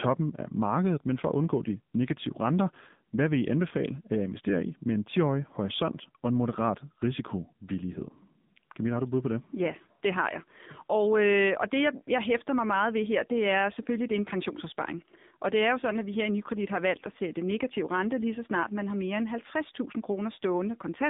toppen af markedet, men for at undgå de negative renter, hvad vil I anbefale, at jeg investerer i med en 10-årig horisont og en moderat risikovillighed? Camilla, har du bud på det? Ja, det har jeg. Og, øh, og det, jeg, jeg hæfter mig meget ved her, det er selvfølgelig, det er en pensionsopsparing. Og det er jo sådan, at vi her i Nykredit har valgt at sætte negativ rente, lige så snart man har mere end 50.000 kroner stående kontant